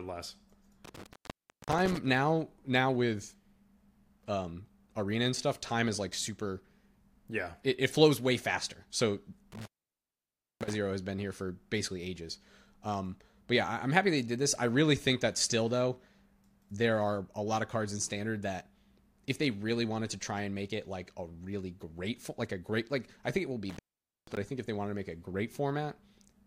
bit less now now with um arena and stuff time is like super yeah it, it flows way faster so zero has been here for basically ages um but yeah I, i'm happy they did this i really think that still though there are a lot of cards in standard that if they really wanted to try and make it like a really great like a great like i think it will be i think if they wanted to make a great format